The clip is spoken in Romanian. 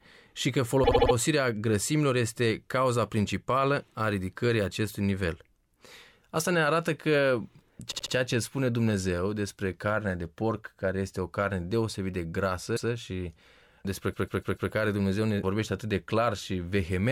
și că folosirea grăsimilor este cauza principală a ridicării acestui nivel. Asta ne arată că ceea ce spune Dumnezeu despre carnea de porc, care este o carne deosebit de grasă și despre care Dumnezeu ne vorbește atât de clar și vehement